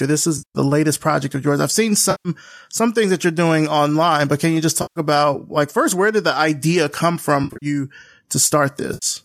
This is the latest project of yours. I've seen some some things that you're doing online, but can you just about like first where did the idea come from for you to start this?